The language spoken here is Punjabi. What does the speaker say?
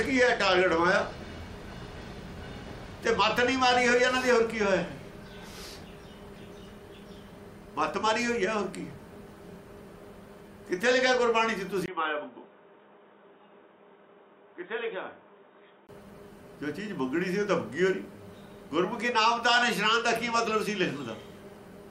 ਕੀ ਹੈ ਟਾਰਗੇਟ ਹੋਇਆ ਤੇ ਮੱਤ ਨਹੀਂ ਮਾਰੀ ਹੋਈ ਇਹਨਾਂ ਦੀ ਹੋਰ ਕੀ ਹੋਇਆ ਮੱਤ ਮਾਰੀ ਹੋਈ ਹੈ ਹੋਰ ਕੀ ਕਿੱਥੇ ਲਿਖਿਆ ਗੁਰਬਾਣੀ ਜੀ ਤੁਸੀਂ ਮਾਇਆ ਮੰਗੋ ਕਿੱਥੇ ਲਿਖਿਆ ਜੋ ਚੀਜ਼ ਮੰਗਣੀ ਸੀ ਉਹ ਤਾਂ ਮੰਗੀ ਹੋਣੀ ਗੁਰਮੁਖੀ ਨਾਮ ਦਾ ਨਿਸ਼ਾਨ ਦਾ ਕੀ ਮਤਲਬ ਸੀ ਲਿਖਣ ਦਾ